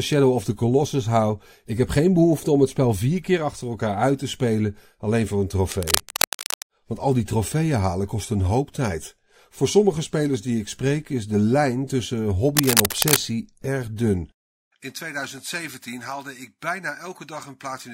Shadow of the Colossus hou, ik heb geen behoefte om het spel vier keer achter elkaar uit te spelen, alleen voor een trofee. Want al die trofeeën halen kost een hoop tijd. Voor sommige spelers die ik spreek is de lijn tussen hobby en obsessie erg dun. In 2017 haalde ik bijna elke dag een